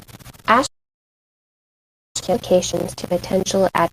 Ashcans publications to potential